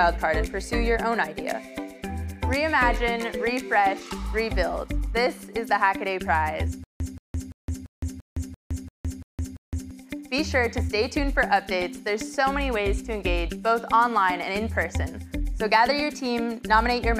wildcard and pursue your own idea. Reimagine, refresh, rebuild. This is the Hackaday Prize, brought Be sure to stay tuned for updates. There's so many ways to engage both online and in person. So gather your team, nominate your